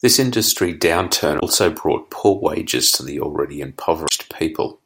This industrial down turn also brought poor wages to the already impoverished people.